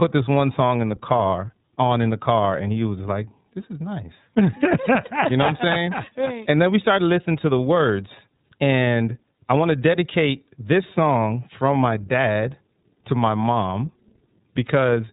put this one song in the car, on in the car, and he was like, This is nice. you know what I'm saying? Right. And then we started listening to the words. And I want to dedicate this song from my dad to my mom because